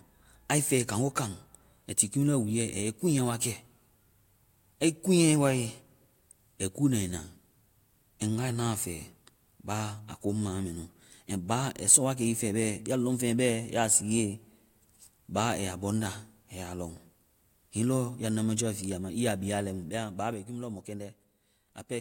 aa ii fɛe kaŋgokaŋ, ai ti kiimu lɔ wuuɛ. A yɛ ii kuŋnyɛ wakɛ. A ii kuŋnyɛ wae, ai guuna ai na. Ɛŋ ngae na fɛ ba, a komu ma, a mɛ nu. Ɛŋ ba, ai sɔ wakɛ bɛ. Ya lɔŋfeŋ bɛ, ya siie, ba, a ya bɔŋda a ya lɔŋ. Hiŋi lɔ ya ndiamɔja fiiya ma. Ii ya bia lɛimu. Bɛma ba bɛ kiimu lɔ mɔkɛndɛ. A pɛ